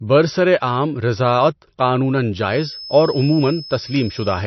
برسر عام رضاعت قانونًا جائز اور عمومًا تسلیم شدہ